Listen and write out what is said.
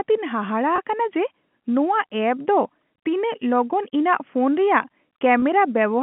ᱛᱮᱧ ᱦᱟᱦᱟᱲᱟ ᱟᱠᱟᱱᱟ ᱡᱮ ᱱᱚᱶᱟ ᱮᱯ ᱫᱚ ᱛᱤᱱᱟᱹᱜ ᱞᱚᱜᱚᱱ ᱤᱧᱟᱹᱜ ᱯᱷᱳᱱ ᱨᱮᱭᱟᱜ ᱠᱮᱢᱮᱨᱟ ᱵᱮᱣᱦᱟᱨ